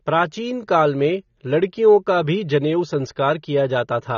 प्राचीन काल में, लड़कियों का भी जनेऊ संस्कार किया जाता था।